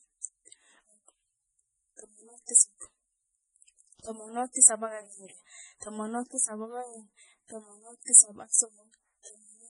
tamanwogik tisap, tamanwogik tisap ak akeng'e, tamanwogik tisap ak aeng', tamanwogik tisap ak somok.